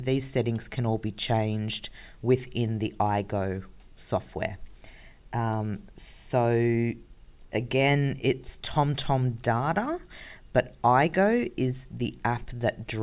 These settings can all be changed within the iGo software. Um, so again, it's TomTom data, but iGo is the app that